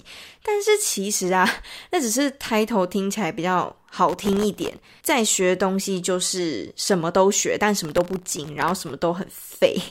但是其实啊，那只是 title 听起来比较好听一点，在学东西就是什么都学，但什么都不精，然后什么都很废。